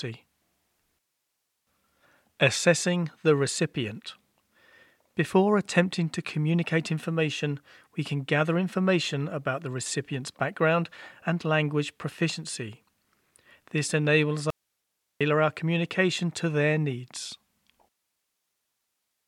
Assessing the recipient. Before attempting to communicate information, we can gather information about the recipient's background and language proficiency. This enables tailor our communication to their needs.